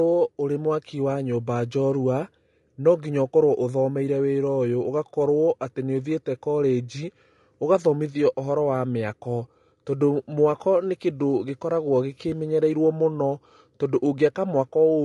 ũrĩ mwaki wa nyũmba njorua, no nginya ũkorwo ũthomeire wĩra ũyũ, ũgakorwo atĩ nĩ ũthiĩte korĩnji, ũgathomithio ũhoro wa mĩako. Tondũ mwako nĩ kĩndũ gĩkoragwo kĩmenyereirwo mũno, tondũ ũngĩka mwako